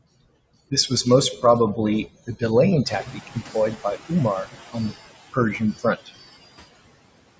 This was most probably the delaying tactic employed by Umar on the Persian front.